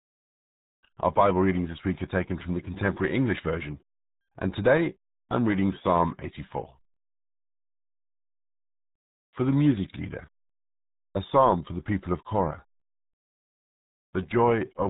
Our Bible readings this week are taken from the Contemporary English Version, and today I'm reading Psalm 84 for the music leader, a psalm for the people of Korah. The joy of